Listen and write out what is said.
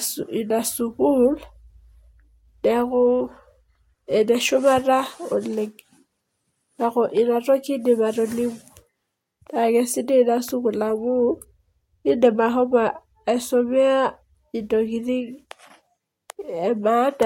Ina sukuul. neeku ene shumata oleng. neeku Ina toki aidim atolimu. naa kisidai Ina sukuul amu eisumea ntokitin emaana.